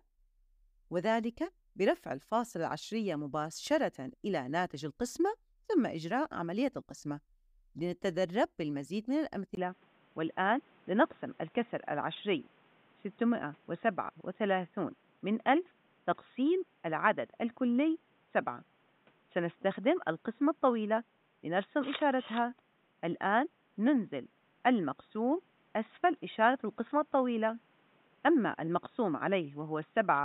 وذلك برفع الفاصلة العشرية مباشرة إلى ناتج القسمة ثم إجراء عملية القسمة لنتدرب بالمزيد من الأمثلة والآن لنقسم الكسر العشري 637 من 1000 تقسيم العدد الكلي 7 سنستخدم القسمة الطويلة لنرسم إشارتها الآن ننزل المقسوم أسفل إشارة القسمة الطويلة أما المقسوم عليه وهو السبعة